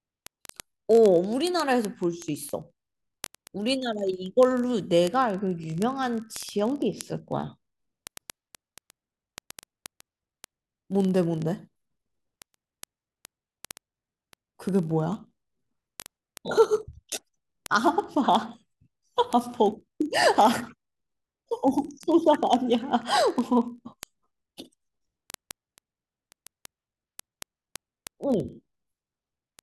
어, 우리나라에서 볼 수 있어. 우리나라에 이걸로 내가 알고 유명한 지역이 있을 거야. 뭔데, 뭔데? 그게 뭐야? 아파, 아파. 어, 장난 아니야. 어. 응.